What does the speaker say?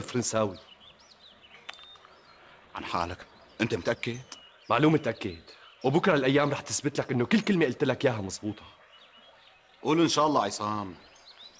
الفرنساوي عن حالك انت متاكد معلوم متاكد وبكره الايام رح تثبت لك انه كل كلمه قلت لك اياها مزبوطه قول ان شاء الله عصام